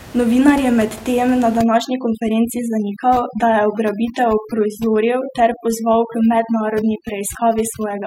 Novinar je medtem na današnji konferenci zanikal, da je ugrabitev uprizoril ter pozval k mednarodni preiskavi svojega